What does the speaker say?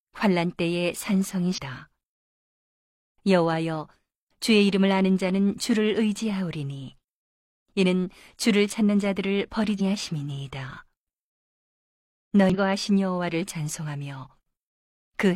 환란 때의 산성이시로다. 여호와여 주의 이름을 아는 자는 주를 의지하오리니 이는 주를 찾는 자들을 버리지 아니하심이니이다. 너희는 거하신 여호와를 찬송하며 그